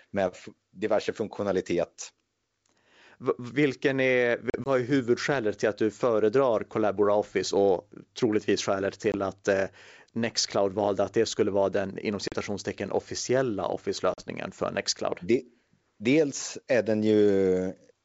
med diverse funktionalitet vilken är, vad är huvudskälet till att du föredrar Collabora Office och troligtvis skälet till att eh, Nextcloud valde att det skulle vara den inom citationstecken officiella Office-lösningen för Nextcloud? Det, dels är den ju